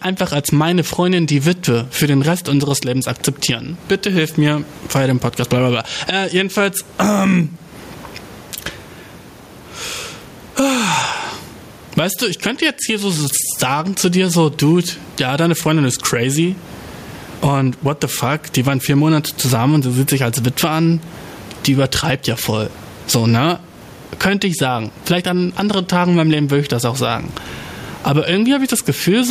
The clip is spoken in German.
einfach als meine Freundin, die Witwe, für den Rest unseres Lebens akzeptieren? Bitte hilf mir, feier den Podcast, bla bla bla. Äh, jedenfalls, ähm, Weißt du, ich könnte jetzt hier so sagen zu dir, so, Dude, ja, deine Freundin ist crazy. Und what the fuck, die waren vier Monate zusammen und sie sieht sich als Witwe an. Die übertreibt ja voll. So, ne? Könnte ich sagen. Vielleicht an anderen Tagen in meinem Leben würde ich das auch sagen. Aber irgendwie habe ich das Gefühl